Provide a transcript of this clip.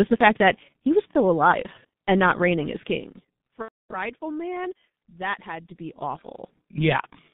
was the fact that he was still alive and not reigning as king. For prideful man, that had to be awful. Yeah.